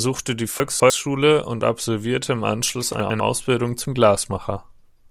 besuchte die Volksschule und absolvierte im Anschluss eine Ausbildung zum Glasmacher.